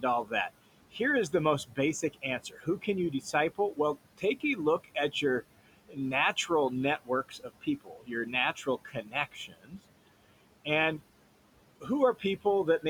all of that. Here is the most basic answer Who can you disciple? Well, take a look at your natural networks of people, your natural connections, and who are people that